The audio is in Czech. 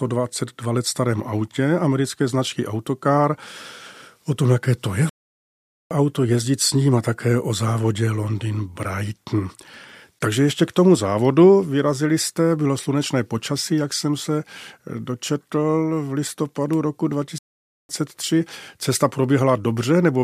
122 let starém autě americké značky Autocar, o tom, jaké to je auto, jezdit s ním a také o závodě London Brighton. Takže ještě k tomu závodu vyrazili jste, bylo slunečné počasí, jak jsem se dočetl v listopadu roku 2023. Cesta proběhla dobře nebo